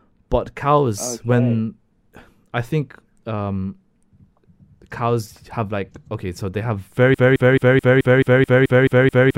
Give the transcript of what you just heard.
But cows, okay. when I think um, cows have like okay, so they have very